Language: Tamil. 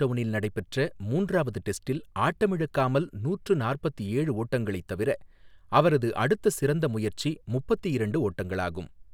நடைபெற்ற மூன்றாவது டெஸ்டில் ஆட்டமிழக்காமல் நூற்று நாற்பத்து ஏழு ஓட்டங்களைத் தவிர, அவரது அடுத்த சிறந்த முயற்சி முப்பத்து இரண்டு ஓட்டங்களாகும்.